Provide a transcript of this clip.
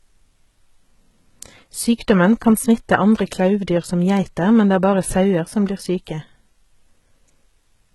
Sykdommen kan smitte andre klauvdyr som geiter, men det er bare sauer som blir syke.